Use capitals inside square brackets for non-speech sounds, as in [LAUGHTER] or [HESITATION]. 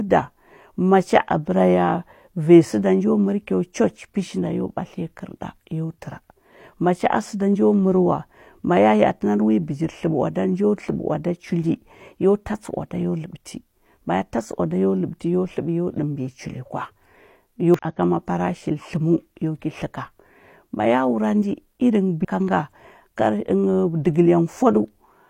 da, macha abəra ya, vanya səda njo mər kyo church pəshinda, yo ɓatliya kərɗa, yo təra. Macha a səda njo mər wa, ma ya hya atə ngani wi bəjir tləɓə oada nə njo tləɓə oada chuli, yo tatsə oada yo ləɓəti. Ma ya tatsə oada yo ləɓəti yo tləbə yo ɗəmbiya chuli kwa, yo Aka ma para shili tləməu, yo ki tləka. Maya ya wurandi, irin saka nga, kar [HESITATION] dəgə lyang fwaɗəu,